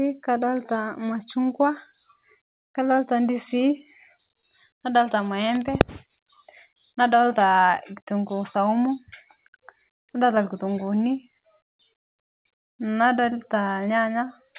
kadolita lmachungwa, kadolita ndizii nadolita lmaempe nadolita kitunguu saumu, nadolita lkutunguuni, nadolita lyaanya .